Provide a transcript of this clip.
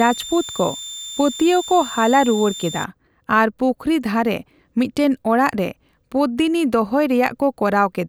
ᱨᱟᱡᱯᱩᱛ ᱠᱚ ᱯᱟᱹᱛᱭᱟᱹᱣ ᱠᱚ ᱦᱟᱞᱟ ᱨᱩᱣᱟᱹᱲ ᱠᱮᱫᱟ ᱟᱨ ᱯᱩᱠᱷᱨᱤ ᱫᱷᱟᱨᱮ ᱢᱤᱫᱴᱟᱝ ᱚᱲᱟᱜ ᱨᱮ ᱯᱚᱫᱫᱤᱱᱤ ᱫᱚᱦᱚᱭ ᱨᱮᱭᱟᱜ ᱠᱚ ᱠᱚᱨᱟᱣ